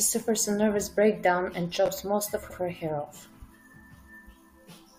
suffers a nervous breakdown and chops most of her hair off.